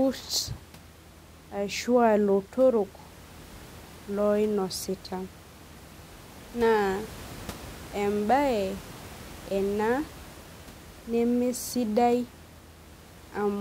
ashu aa ilotorok liinosita naa embaye ena nemesidai